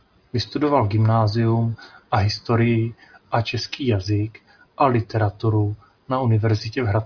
Vystudoval gymnázium a historii a český jazyk a literaturu na univerzitě v Hradci